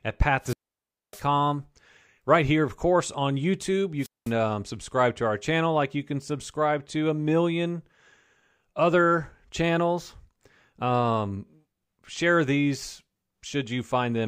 at pathtozion.com. Right here, of course, on YouTube, you um, subscribe to our channel like you can subscribe to a million other channels. Um, share these should you find them